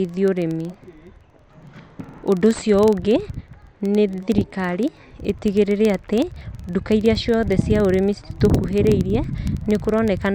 ũrĩmi. Ũndũ ũcio ũngĩ nĩ thirikari ĩtigĩrĩre atĩ, nduka irĩa ciothe cia ũrĩmi itũkũhĩrĩirie nĩ kũroneka